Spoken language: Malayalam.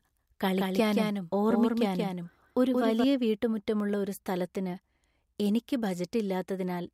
കളിക്കാനും ഓർമിക്കാനും ഒരു വലിയ വീട്ടുമുറ്റമുള്ള ഒരു സ്ഥലത്തിന് എനിക്ക് ബജറ്റ് ഇല്ലാത്തതിൽ